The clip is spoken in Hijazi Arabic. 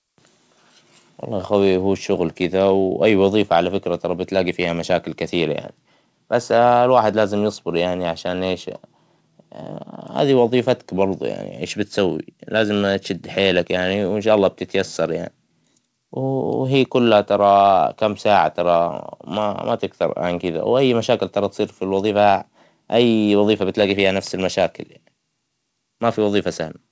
والله يخوى هو الشغل كدة ، وأى وظيفة على فكرة تروح تلاقى فيها مشاكل كثيرة يعنى ، بس الواحد لآزم يصبر يعنى علشان عيشه يعنى ، هذى وظيفتك بردوا ايش بتسوى لآزم بتشد حيلك يعنى وإن شاء الله بتتيسر يعنى ، وهى كلها ترى كام ساعة ترى ما تكثر عن كدة وأى مشاكل ترى تصير فى الوظيفة أى وظيفة تلاقى فيها نفس المشاكل ما فى وظيفة سهلة.